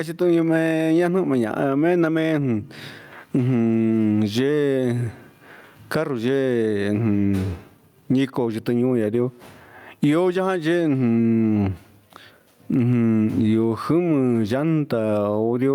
gueje tuñu na mee ña nuhma na ña mei na mei jun ujun yee carru yee ñico tichi ñuun ya ndioo yoo ya yee ujun yojimi llanta o